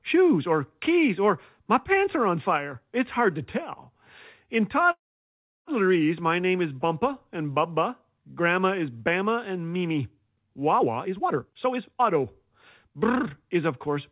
shoes or keys or my pants are on fire. It's hard to tell. In toddlerese, my name is Bumpa and Bubba, Grandma is Bama and Mimi, Wawa is water, so is Otto, Brr is, of course,